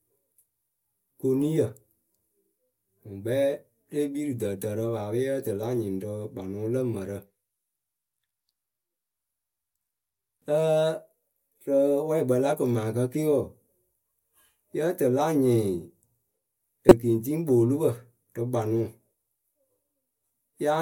Koniyǝ ŋwʊŋkpɛ lée kpii rɨ dǝǝtǝǝrǝ paape yǝ́ǝ tɨ la ŋ nyɩŋ rɨ kpanʊ lǝ mǝrǝ. ǝǝ, rɨ wɛɛkpǝ la kɨmaakǝ ke wɔɔ, yǝ́ǝ tɨ la ŋ nyɩŋ, ekiŋtiŋkpoolupǝ rɨ kpanʊʊ, yáa